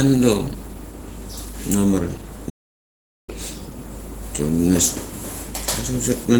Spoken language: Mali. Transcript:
dok mamar mas. Angabas kusek klan